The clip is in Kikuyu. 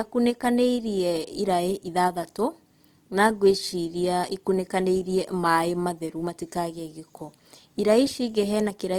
nĩakunĩkanĩirie iraĩ ithathatũ, na ngwĩciria ikunĩkanĩirie maaĩ matheru matikagĩe gĩko. Iraĩ ici ingĩ hena kĩraĩ